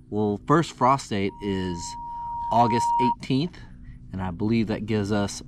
well first frost date is august 18th and I believe that gives us